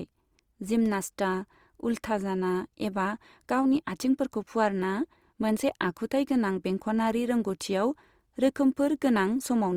जिमनास्टा उल्था जाना एबा गावनि आथिंफोरखौ फुवारना मोनसे आखुथाय गोनां बेंखनारि रोंग'थियाव रोखोमफोर गोबां समावनो